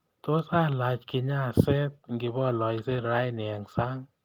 Tos alach kinyaset ngibooloshe raini eng sang